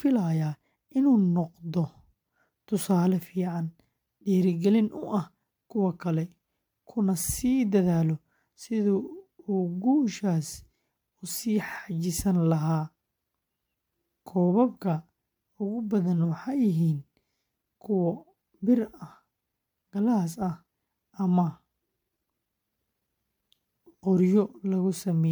filayaa inuu noqdo tusaale fiican, dhiirigelin u ah kuwa kale, kuna sii dadaalo sidii uu guushaas u sii xajisan lahaa. Koobabka ugu badan waxay yihiin kuwo bir ah, galaas ah ama qoryo lagu sameeyay,